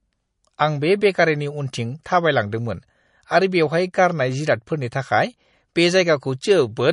आं बे बेकारीनि उनथिं थाबायलांदोंमोन आरो बेवहाय गारनाय जिरादफोरनि थाखाय बे जायगाखौ जोबोद